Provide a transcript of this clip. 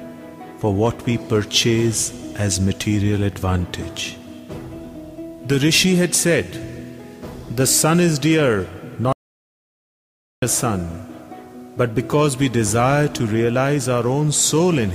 for what we purchase as material advantage. The Rishi had said, The son is dear not a son, but because we desire to realize our own soul in